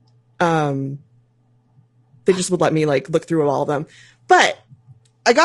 um, they just would let me like look through all of them. But I got